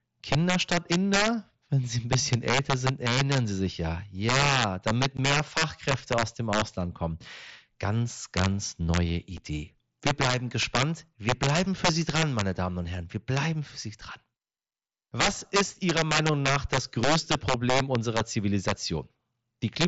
Kinder statt Inder? Wenn Sie ein bisschen älter sind, erinnern Sie sich ja. Ja, damit mehr Fachkräfte aus dem Ausland kommen. Ganz, ganz neue Idee. Wir bleiben gespannt. Wir bleiben für Sie dran, meine Damen und Herren. Wir bleiben für Sie dran. Was ist Ihrer Meinung nach das größte Problem unserer Zivilisation? Die